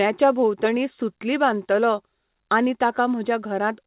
उंड्याच्या भोंवतणी सुतली बांदतलों आनी ताका म्हज्या घरांत